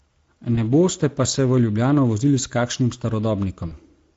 boste pa se v Ljubljano vozili s kakšnim starodobnikom?